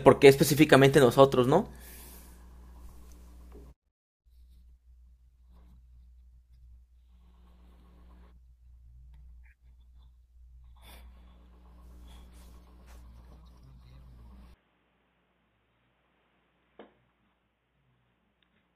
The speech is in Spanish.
por qué específicamente nosotros, ¿no?